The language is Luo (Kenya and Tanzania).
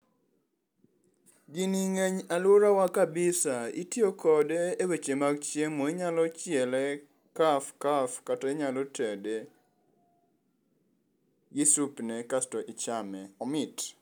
Gini ng'eny alworawa kabisa, itiyo kode e weche mag chiemo. Inyalo chiele kaf kaf kata inyalo tede gi supne kasto ichame, omit.